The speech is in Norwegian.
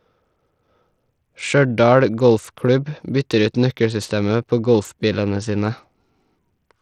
Stjørdal golfklubb bytter ut nøkkelsystemet på golfbilene sine.